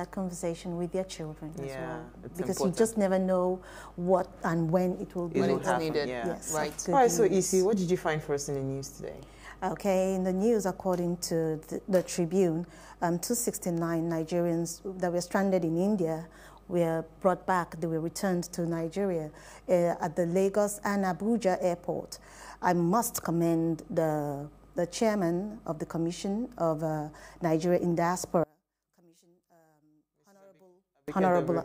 that conversation with their children yeah, as well. because important. you just never know what and when it will be. When it's happen. needed. Yeah. Yes, right. All right, so Isi, what did you find for us in the news today? Okay, in the news, according to the, the Tribune, um, 269 Nigerians that were stranded in India were brought back, they were returned to Nigeria uh, at the Lagos and Abuja airport. I must commend the, the chairman of the Commission of uh, Nigeria in Diaspora Commission, um, Honorable Abik Honorable